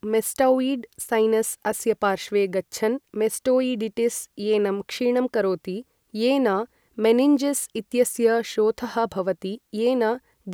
mastoid sinus अस्य पार्श्वे गच्छन् मेस्टौइडिटिस् एनं क्षीणं करोति, येन मेनिन्जीस् इत्यस्य शोथः भवति, येन